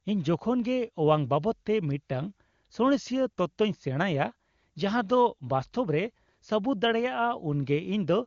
ᱤᱧ ᱡᱚᱠᱷᱚᱱ ᱜᱮ ᱚᱣᱟᱝ ᱵᱟᱵᱚᱫᱛᱮ ᱢᱤᱫᱴᱟᱝ ᱥᱟᱬᱮᱥᱤᱭᱟᱹ ᱛᱚᱛᱛᱚᱧ ᱥᱮᱬᱟᱭᱟ ᱡᱟᱦᱟᱸᱫᱚ ᱵᱟᱥᱛᱚᱵ ᱨᱮ ᱥᱟᱹᱵᱩᱫ ᱫᱟᱲᱮᱭᱟᱜᱼᱟ ᱩᱱ ᱜᱮ ᱤᱧᱫᱚ